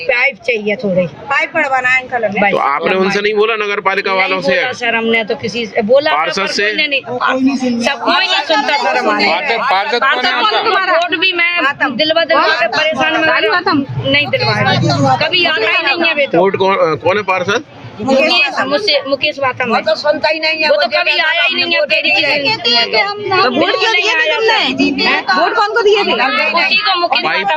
चाहिए थोड़ी पाइप बढ़वाना तो आपने उनसे नहीं बोला नगर पालिका वालों से सर हमने तो किसी से बोला तो पार्षद से सब कोई नहीं सुनता सर हमारे पार्षद वोट भी मैं दिलवा दिलवा परेशान नहीं दिलवा तो कभी आता ही नहीं है कौन है पार्षद मुकेश दूरी